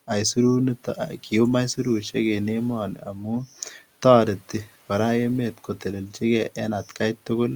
aisirusiek kiyuum aisirusiek en emanii amuun taretii kora emeet koteleljigei amuun en at gai tugul